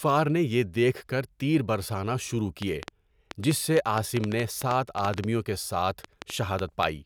کفار نے یہ دیکھ کر تیر برسانا شروع کیے جس سے عاصم نے سات آدمیوں کے ساتھ شہادت پائی۔